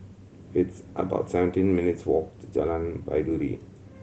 it's about seventeen minutes' walk to Jalan Baiduri